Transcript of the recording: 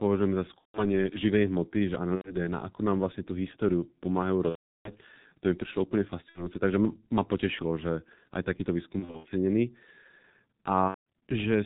považujeme za skúmanie živej hmoty, že analýzy DNA, ako nám vlastne tú históriu pomáhajú to mi prišlo úplne fascinujúce. Takže ma potešilo, že aj takýto výskum bol ocenený. A že